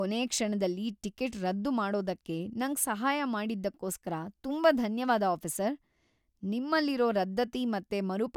ಕೊನೇ ಕ್ಷಣದಲ್ಲಿ ಟಿಕೆಟ್ ರದ್ದು ಮಾಡೋದಕ್ಕೆ ನಂಗ್ ಸಹಾಯ ಮಾಡಿದ್ದಕ್ಕೋಸ್ಕರ ತುಂಬಾ ಧನ್ಯವಾದ ಆಫೀಸರ್!‌ ನಿಮ್ಮಲ್ಲಿರೋ ರದ್ದತಿ ಮತ್ತೆ